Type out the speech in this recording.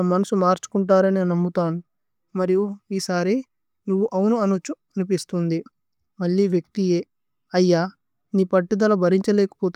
തമമന്സു മാര്ഛുകുന്തരേ। നേ നമുതമു മര്യു ഇസരി നുഗു അവനു അനുഛു। അനുപിസ്തുന്ദി മല്ലി വേക്ഥി അയ്യ നി പത്തിധല। ബരിന്ഛലേകുപോഥുനമു